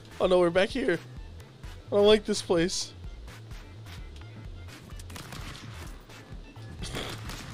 Oh no, we're back here. I don't like this place.